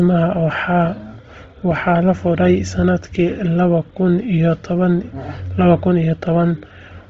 dhismahan waxaa la furay sanadkii laba kun iyo toban